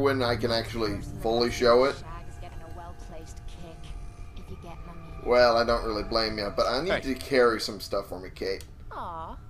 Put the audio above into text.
when I can actually fully show it. Well, I don't really blame you, but I need hey. to carry some stuff for me, Cait. Aw,